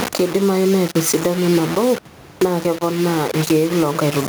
keidimayu neeta esidano nabo naa kepoonaa iirkeek loo nkaitubulu